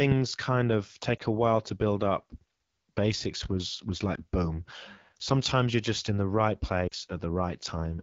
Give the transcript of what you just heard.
things kind of take a while to build up. Basics was was like boom. Sometimes you're just in the right place at the right time,